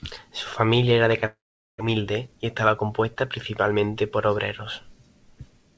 Su familia era de humilde y estaba compuesta principalmente por obreros.